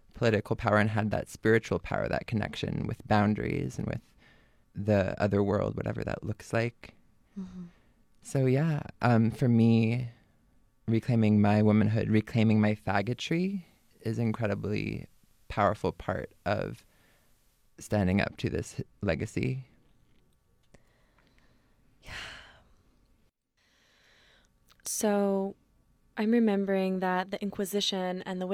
political power and had that spiritual power, that connection with boundaries and with the other world, whatever that looks like. Mm-hmm. So, yeah, um, for me, reclaiming my womanhood, reclaiming my faggotry is incredibly powerful part of standing up to this legacy. So I'm remembering that the Inquisition and the